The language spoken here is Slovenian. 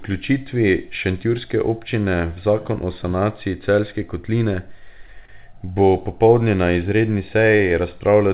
vključitvi šentjurske občine v zakon o sanaciji Celjske kotline bo popoldne na izredni seji razpravljal